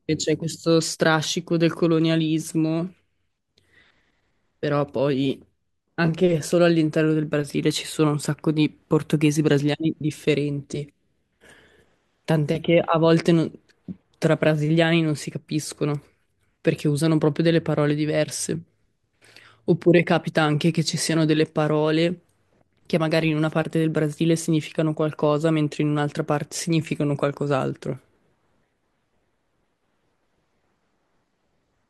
E C'è questo strascico del colonialismo. Però poi anche solo all'interno del Brasile ci sono un sacco di portoghesi brasiliani differenti, tant'è che a volte non- tra brasiliani non si capiscono perché usano proprio delle parole diverse. Oppure capita anche che ci siano delle parole che magari in una parte del Brasile significano qualcosa, mentre in un'altra parte significano qualcos'altro.